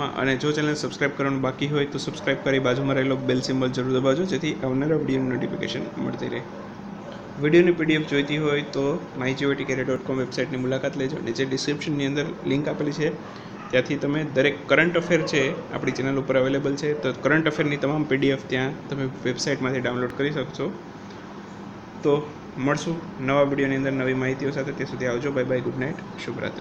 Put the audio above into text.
અને જો channel subscribe કરવાનું બાકી હોય તો સબસ્ક્રાઇબ કરી બાજુમાં રહેલો બેલ સિમ્બોલ જરૂર દબાવજો જેથી આવનારા વિડીયોની નોટિફિકેશન મળતી રહે વિડીયોની પીડીએફ જોઈતી હોય તો માય જીઓટી કેરે ડોટ કોમ વેબસાઇટની મુલાકાત લેજો નીચે ડિસ્ક્રિપ્શનની અંદર લિંક આપેલી છે ત્યાંથી તમે દરેક કરંટ અફેર છે આપણી ચેનલ ઉપર અવેલેબલ છે તો કરંટ અફેરની તમામ પીડીએફ ત્યાં તમે વેબસાઇટમાંથી ડાઉનલોડ કરી શકશો તો મળશું નવા વિડીયોની અંદર નવી માહિતીઓ સાથે તે સુધી આવજો બાય બાય ગુડ નાઇટ શુભરાત્રી